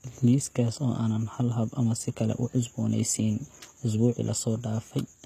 Liiskaas oo aanan hal hab ama si kale u cusboonaysiin usbuucii la soo dhaafay